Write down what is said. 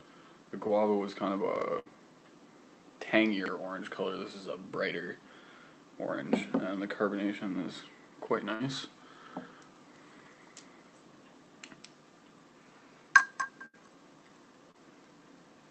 The guava was kind of a tangier orange color. This is a brighter orange, and the carbonation is quite nice.